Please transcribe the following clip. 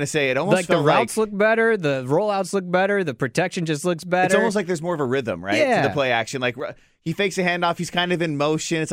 to say it almost like the routes like, look better, the rollouts look better, the protection just looks better. It's almost like there's more of a rhythm, right? Yeah. To the play action, like he fakes a handoff, he's kind of in motion. It's